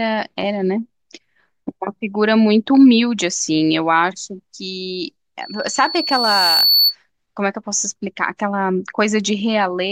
era, né? Uma figura muito humilde, assim. Eu acho que, sabe aquela como é que eu posso explicar? Aquela coisa de realeza